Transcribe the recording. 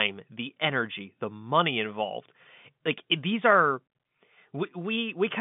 the energy, the money involved. Like these are we, we we kind